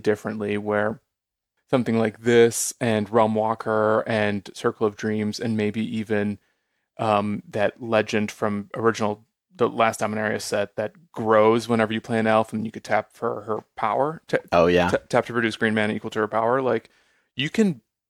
differently. Where something like this and Realm Walker and Circle of Dreams and maybe even um, that legend from original the last Dominaria set that grows whenever you play an elf, and you could tap for her power. T- oh yeah, t- tap to produce green mana equal to her power. Like you can